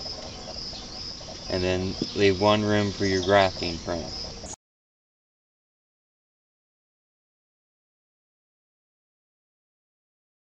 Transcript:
And then leave one room for your grafting frame.